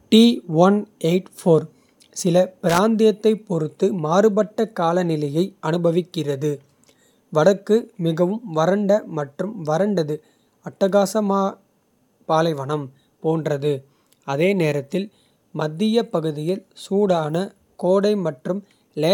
சிலி பிராந்தியத்தைப் பொறுத்து மாறுபட்ட காலநிலையை. அனுபவிக்கிறது வடக்கு மிகவும் வறண்ட மற்றும் வறண்டது. அட்டகாமா பாலைவனம் போன்றது. அதே நேரத்தில் மத்திய பகுதியில் சூடான கோடை. மற்றும்